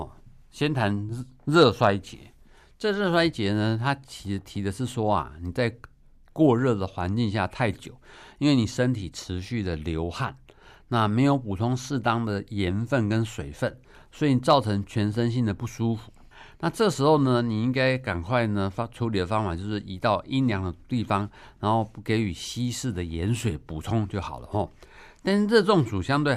先谈热衰竭，这热衰竭呢，它其实提的是说啊，你在过热的环境下太久，因为你身体持续的流汗，那没有补充适当的盐分跟水分，所以造成全身性的不舒服。那这时候呢，你应该赶快呢，方处理的方法就是移到阴凉的地方，然后给予稀释的盐水补充就好了哈。但是热中暑相对